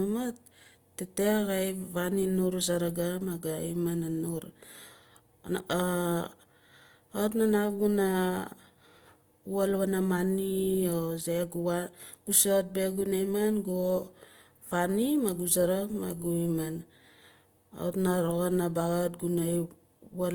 mumut tete ka vaninun surugu ma ga imin anur kawit na naf kuna wal pana moni or axe gu soxot be funa imin gu faani ma gu suruk ma gu imin kawit na roxin a baxut guna wah